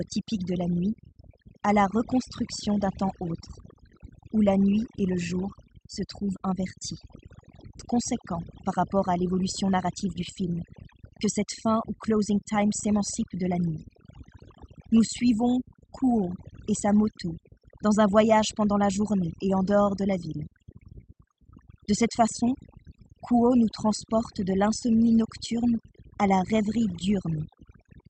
typique de la nuit, à la reconstruction d'un temps autre, où la nuit et le jour se trouvent invertis. conséquent par rapport à l'évolution narrative du film que cette fin ou closing time s'émancipe de la nuit. Nous suivons Kuo et sa moto dans un voyage pendant la journée et en dehors de la ville. De cette façon, Kuo nous transporte de l'insomnie nocturne à la rêverie diurne,